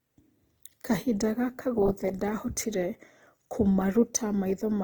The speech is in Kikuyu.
Kahinda gaka gothe ndahotire kũmaruta maitho